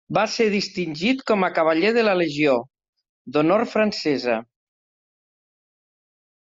Va ser distingit com a cavaller de la Legió d'Honor francesa.